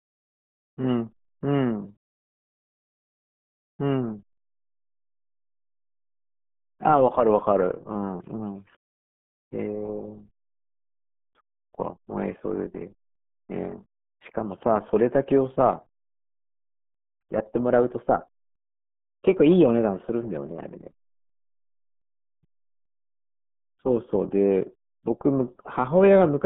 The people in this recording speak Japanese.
うん。うん。うん。あ、わかるわかる。うん。うん。えー、こう燃えそうでで。ね。しかもさ、それだけをさ、やってもらうとさ、結構いいお値段するんだよね、あれね。そうそう。で、僕む、母親が